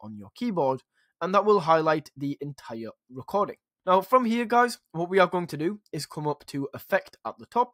on your keyboard and that will highlight the entire recording. Now from here guys, what we are going to do is come up to effect at the top